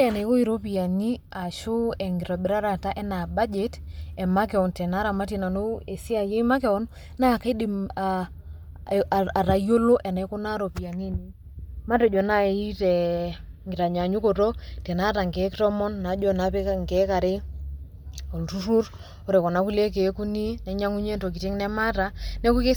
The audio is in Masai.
enaiko iropiani ashu enkitobirata ena budget, e makeon tenaramatie nanu esiai ai makeon naa kaidim aa aa atayiolo enaikunaa iropiani ainei matejo nai tee nkitanyanyukuto, tenaata nkeek tomon najo napik nkeek are olturur kore kuna kulie keek uni nainyang'unye ntokitin nemaata. Neeku